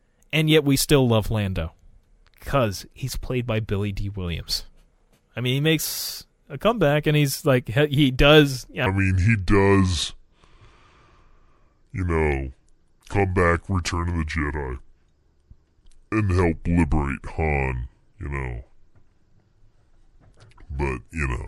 And yet we still love Lando cuz he's played by Billy Dee Williams. I mean, he makes a comeback and he's like he does. I mean, he does. You know, come back, return of the Jedi, and help liberate Han. You know, but you know,